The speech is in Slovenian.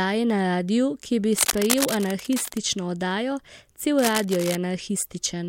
oddaje na radiu, ki bi sprejel anarhistično oddajo, cel radio je anarhističen.